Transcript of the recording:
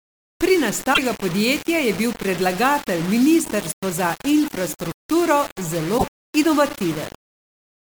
Pri nastajanju tega podjetja je bil predlagatelj, ministrstvo za infrastrukturo, zelo inovativen.